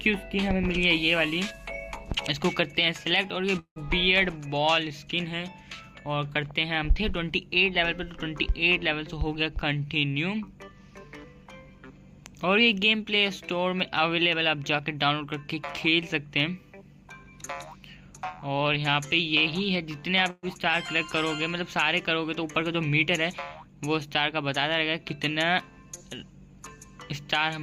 skin हमें मिली है ये वाली इसको करते हैं सेलेक्ट और ये बियर्ड बॉल स्किन है और करते हैं हम थे 28 लेवल पर तो 28 लेवल से हो गया कंटिन्यू और ये गेम प्ले स्टोर में अवेलेबल आप जाके डाउनलोड करके खेल सकते हैं और यहाँ पे यही है जितने आप स्टार कलेक्ट करोगे मतलब सारे करोगे तो ऊपर का जो मीटर है वो स्टार का बताता रहेगा कितना स्टार